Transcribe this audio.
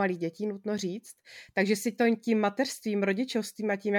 malých dětí, nutno říct. Takže si to tím materstvím, rodičovstvím a tím,